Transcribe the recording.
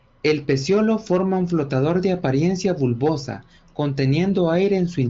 El pecíolo forma un flotador de apariencia bulbosa, conteniendo aire en su